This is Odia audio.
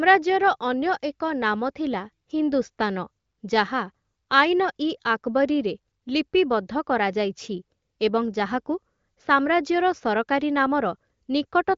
ସାମ୍ରାଜ୍ୟର ଅନ୍ୟ ଏକ ନାମ ଥିଲା ହିନ୍ଦୁସ୍ତାନ, ଯାହା 'ଆଇନ-ଇ-ଆକ୍‌ବରୀ'ରେ ଲିପିବଦ୍ଧ କରାଯାଇଛି ଏବଂ ଯାହାକୁ ସାମ୍ରାଜ୍ୟର ସରକାରୀ ନାମର ନିକଟତମ